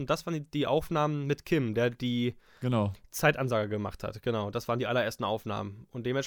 und das waren die, Aufnahmen mit Kim, der die genau. Zeitansage gemacht hat. Genau, das waren die allerersten Aufnahmen. Und